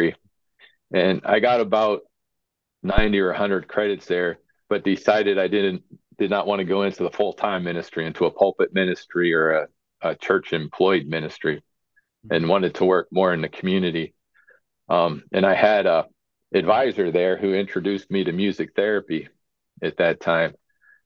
And I got about 90 or 100 credits there, but decided I didn't did not want to go into the full time ministry, into a pulpit ministry or a, a church employed ministry, hmm. and wanted to work more in the community. Um, and I had a advisor there who introduced me to music therapy at that time,